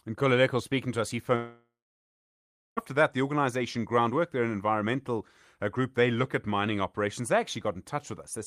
And Nkululeko speaking to us, he phoned after that, the organization Groundwork, they're an environmental uh, group. They look at mining operations. They actually got in touch with us. They